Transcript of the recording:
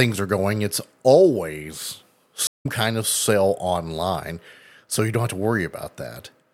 things are going, it's always some kind of sale online. So you don't have to worry about that.